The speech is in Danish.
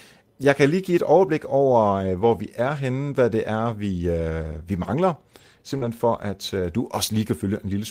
Jeg kan lige give et overblik over, øh, hvor vi er henne, hvad det er, vi, øh, vi mangler, simpelthen for at øh, du også lige kan følge en lille